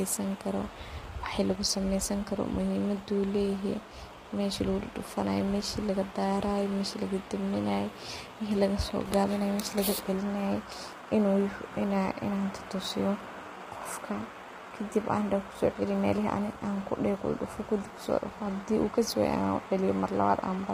dhan tutusaah , melahi lagadaray melahi lagadaminay , melahi codka kor lguqaday , melahi lagamamulo waxas dhan in an ushego dar an daho , hdii uu fahmi wayo an dub utusiyo hadi uu kasiwayo an uguceliyo mar lawad an